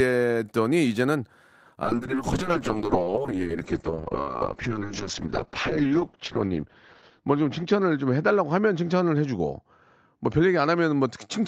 일했더니 이제는 안 들으면 허전할 정도로 예, 이렇게 또, 어, 표현해 주셨습니다. 8675님. 뭐좀 칭찬을 좀 해달라고 하면 칭찬을 해주고, 뭐별 얘기 안 하면 뭐 칭찬도